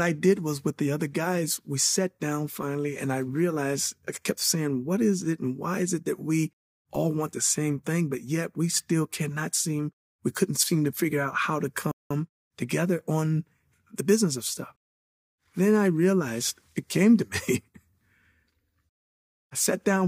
I did was with the other guys, we sat down finally and I realized, I kept saying, what is it and why is it that we all want the same thing, but yet we still cannot seem, we couldn't seem to figure out how to come together on the business of stuff. Then I realized it came to me I sat down